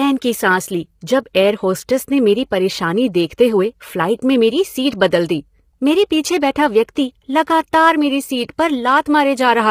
चैन की साँस ली जब एयर होस्टेस ने मेरी परेशानी देखते हुए फ़्लाइट में मेरी सीट बदल दी, मेरे पीछे बैठा व्यक्ति लगातार मेरी सीट पर लात मारे जा रहा